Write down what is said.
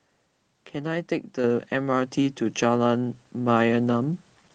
can I take the M R T to Jalan Mayaanam